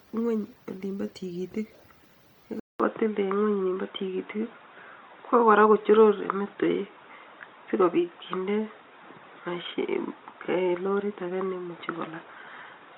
ingweny olimbo tigitik, ye kakotil eng ingweny nebo tigitik, kokora kochoror olepo meteiwek sikopit kinde mashinit kondee lorit ake neimuch kolaa